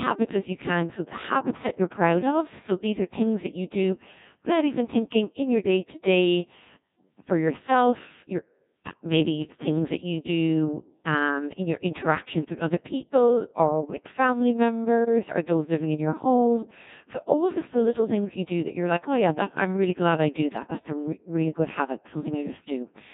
habits as you can. So the habits that you're proud of. So these are things that you do without even thinking in your day to day for yourself, your maybe it's things that you do um, in your interactions with other people or with family members or those living in your home. So all just the little things you do that you're like, oh yeah, that I'm really glad I do that. That's a re- really good habit, something I just do.